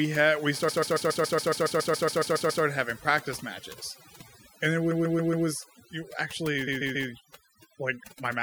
had we started having practice matches, mm-hmm. and it was you actually like my